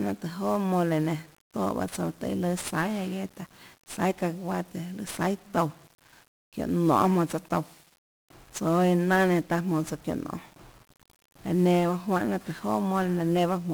nanã pahâ juánhã jnanà tùhå joà guohà mole nenãtoè paâ tsouã tùhå iâ lùâ saihàgalleta saihà cacahuate saihà tsouã çiónhå nonê jmonå tsouã touãtsoå iã nanâ nenã taã jmonå tsouãçiónhå nonê laã nenã pahâ juánhã jnanà tùhå joà guiohà mole laã nenã pahâ jmonå